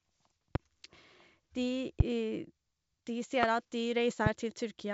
de De sier at de reiser til Tyrkia.